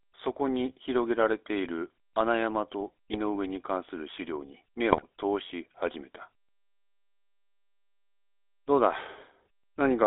そこに広げられている穴山と井上に関する資料に目を通し始めた。どうだ何か